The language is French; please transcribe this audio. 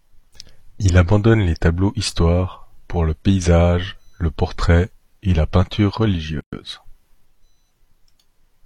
Il abandonne les tableaux histoires pour le paysage, le portrait et la peinture religieuse.